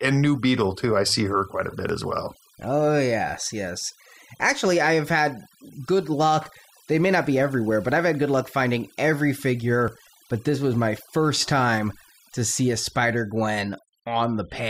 and New Beetle, too. I see her quite a bit as well. Oh, yes, yes. Actually, I have had good luck. They may not be everywhere, but I've had good luck finding every figure. But this was my first time to see a Spider Gwen on the